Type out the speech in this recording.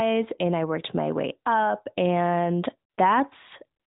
and I worked my way up. And that's